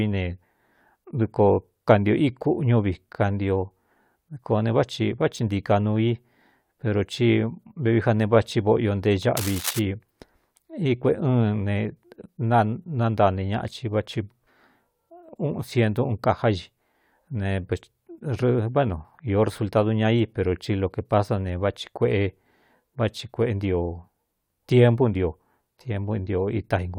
ne dɨkoo kantio í kúꞌñú vi kanio dɨkō ne vái vá thi nti ka nuu i pero ti vevi ja ne vá chi voꞌ io nte ñáꞌvi i i i kueꞌe ɨn ne nánta ne ñaꞌchi váchi uꞌun sientu uun kajá ñi ne rɨváꞌnu īó resultadu ña í pero ti lo kēpáá sa ne váchi kueꞌé váthi kueꞌé nio tiempú ntio tiempú ntio ita